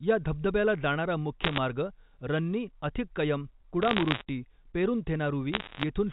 या धबधब्याला जाणारा मुख्य मार्ग रन्नी अथिक्कयम कुडामुरुट्टी पेरून्थेनारूवी येथून